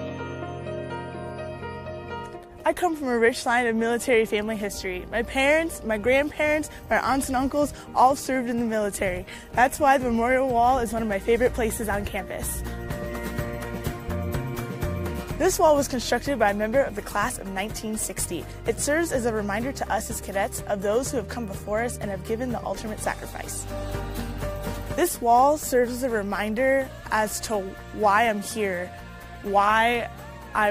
I come from a rich line of military family history. My parents, my grandparents, my aunts and uncles all served in the military. That's why the Memorial Wall is one of my favorite places on campus. This wall was constructed by a member of the class of 1960. It serves as a reminder to us as cadets of those who have come before us and have given the ultimate sacrifice. This wall serves as a reminder as to why I'm here, why I